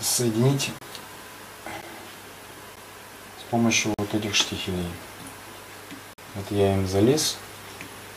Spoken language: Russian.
соединить с помощью вот этих штихелей. Вот я им залез